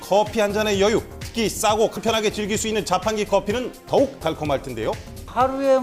커피 한 잔의 여유. 특히 싸고 간편하게 즐길 수 있는 자판기 커피는 더욱 달콤할 텐데요. 하루에